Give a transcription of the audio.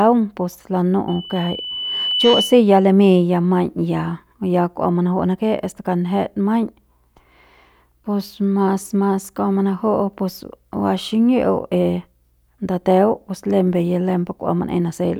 pus lanu'u kiajai chu si ya limiñ ya maiñ ya ya kua manaju'u nake se kanje maiñ pus mas mas kua manaju'u pus baxiñi'iu e ndateu lembe ya lembe ya kua manaseil